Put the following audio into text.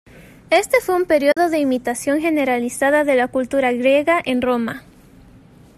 Este fue un período de imitación generalizada de la cultura griega en Roma.